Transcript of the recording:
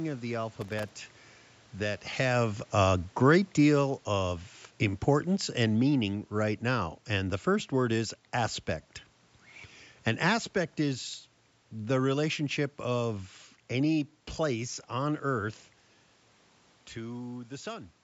of the alphabet that have a great deal of importance and meaning right now. And the first word is aspect. An aspect is the relationship of any place on earth to the sun.